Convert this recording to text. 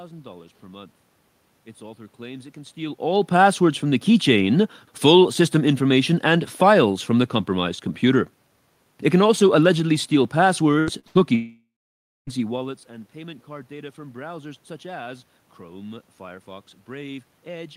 $1,000 per month. Its author claims it can steal all passwords from the keychain, full system information, and files from the compromised computer. It can also allegedly steal passwords, cookies, wallets, and payment card data from browsers such as Chrome, Firefox, Brave, Edge,